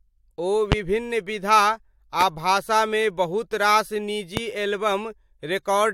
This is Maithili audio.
ओ विभिन्न विधा आ भाषामे बहुत रास निजी एल्बम रेकॉर्ड